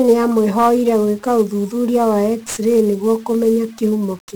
nĩamwĩhoire gwĩka ũthuthuria wa X-ray nĩguo kũmenya kĩhumo